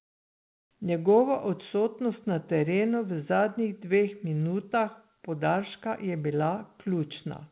Njegova odsotnost na terenu v zadnjih dveh minutah podaljška je bila ključna.